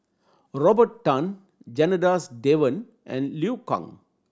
Robert Tan Janadas Devan and Liu Kang